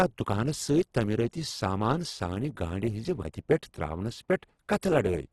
اتھ دکانس سۭتۍ تٲمیرٲتی سامان سانہِ گاڑِ ہنزِ وتہِ پیٹھ ترٛاونس پیٹھ کتھٕہ لڑٲیۍ۔